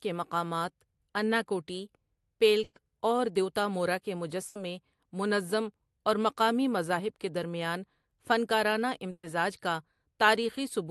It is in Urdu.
کے مقامات اناکوٹی، پیلک اور دیوتامورا کے مجسمے منظم اور مقامی مذاہب کے درمیان فنکارانہ امتزاج کا تاریخی